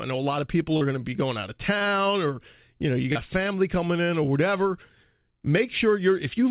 I know a lot of people are going to be going out of town, or you know, you got family coming in, or whatever. Make sure you're if you've